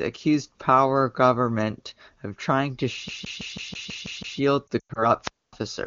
accused Pawar's government of trying to shield the corrupt officers.